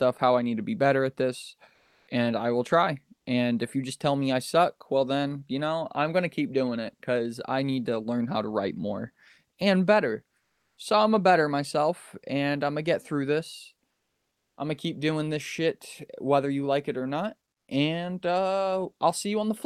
stuff how I need to be better at this, and I will try. And if you just tell me I suck, well, then, you know, I'm going to keep doing it because I need to learn how to write more and better. So I'm a better myself, and I'm gonna get through this. I'm gonna keep doing this shit, whether you like it or not. And uh, I'll see you on the